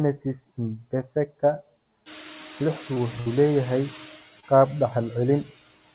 imperfecta 6 wuxuu leeyahay qaab-dhaxal-celin